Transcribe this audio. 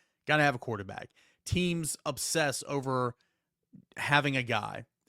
Got to have a quarterback teams obsess over having a guy